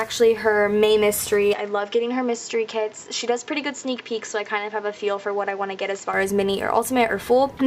actually her May Mystery. I love getting her mystery kits. She does pretty good sneak peeks, so I kind of have a feel for what I want to get as far as mini or ultimate or full. And